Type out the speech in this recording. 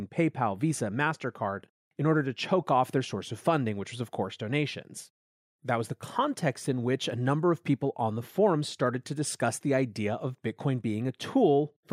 PayPal, Visa, MasterCard in order to choke off their source of funding, which was, of course, donations that was the context in which a number of people on the forum started to discuss the idea of Bitcoin being a tool